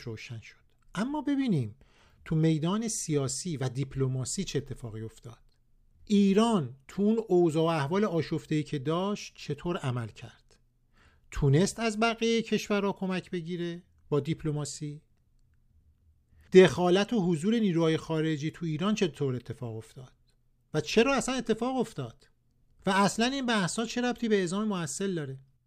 روشن شد اما ببینیم تو میدان سیاسی و دیپلماسی چه اتفاقی افتاد ایران تو اون اوضاع و احوال آشفته که داشت چطور عمل کرد تونست از بقیه کشورها کمک بگیره با دیپلماسی دخالت و حضور نیروهای خارجی تو ایران چطور اتفاق افتاد و چرا اصلا اتفاق افتاد و اصلا این بحثا چه ربطی به اعزام موصل داره